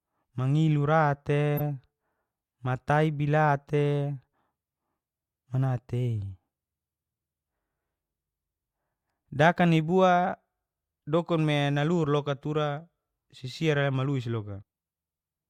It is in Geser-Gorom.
mengiliu rate, mataibi late manate. Dakanibu dokun meana luhur loka, tura sisira maluweis loka.